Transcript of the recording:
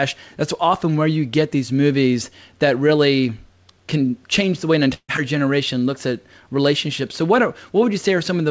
that's often where you get these movies that really can change the way an entire generation looks at relationships. So what are, what would you say are some of the